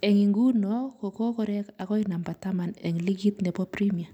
Eng inguno ko kokorek akoi number taman eng ligit nebo premia